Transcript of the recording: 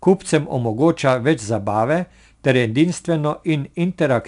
Kupcem omogoča več zabave ter edinstveno in